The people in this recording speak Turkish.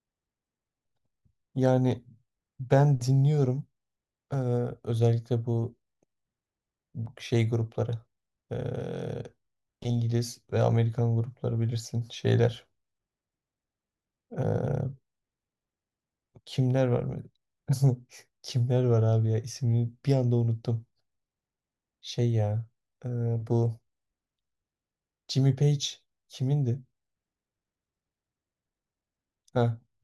yani ben dinliyorum. Ee, özellikle bu şey grupları. Ee, İngiliz ve Amerikan grupları bilirsin şeyler. Ee, kimler var mı? Kimler var abi ya? İsmini bir anda unuttum. Şey ya. ee, bu Jimmy Page kimindi? Ha,